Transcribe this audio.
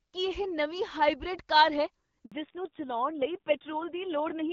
ਕੀ ਇਹ ਨਵੀਂ hybrid car ਹੈ ਜਿਸ ਨੂੰ ਚੱਲਾਉਣ ਲਈ ਪੈਟਰੋਲ ਦੀ ਲੋੜ ਨਹੀਂ